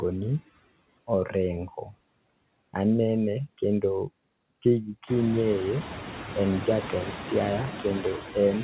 ni Orengo. Anene kendo king' king'eye en jatend siaya kendo en